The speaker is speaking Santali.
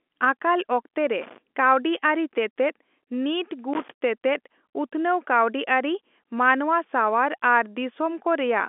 ᱟᱠᱟᱞ ᱚᱠᱛᱮ ᱨᱮ ᱠᱟᱹᱣᱰᱤ ᱟᱹᱨᱤ ᱛᱮᱛᱮᱫ, ᱱᱤᱴᱼᱜᱩᱴ ᱛᱮᱛᱮᱫ, ᱩᱛᱷᱱᱟᱹᱣ ᱠᱟᱹᱣᱰᱤ ᱟᱹᱨᱤ, ᱢᱟᱱᱣᱟ ᱥᱟᱣᱟᱣ ᱟᱨ ᱫᱤᱥᱚᱢ ᱠᱚ ᱨᱮᱭᱟᱜ